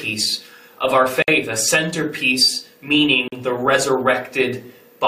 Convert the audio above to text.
of our faith, a centerpiece meaning the resurrected